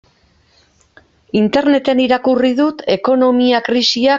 Interneten irakurri dut ekonomia krisiak